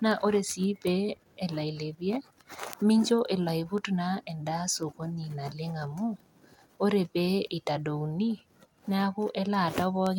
naa ore sii peelo ailepie mincho elo aiput na endaa sokoni naleng amu ore pee eitadouni naku elo aata